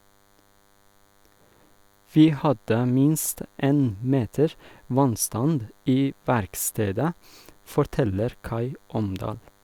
- Vi hadde minst én meter vannstand i verkstedet, forteller Kai Omdal.